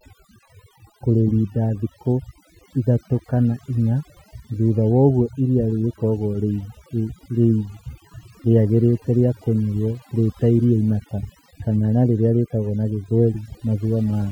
kũrĩrinda thikũ ithatũ kana inya. Thutha wa ũguo iria rĩu rĩkoragwo rĩagĩrĩte rĩiria imata rĩa kũnyuwo, kana na rĩrĩa rĩtagwo na gĩthweri Maziwa Mala.